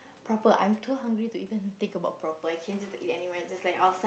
proper I'm too hungry to even think about proper I can just eat anywhere just like outside